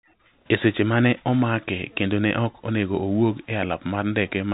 e seche ma ne omake kendo ne ok onego owuok e alap mar ndeke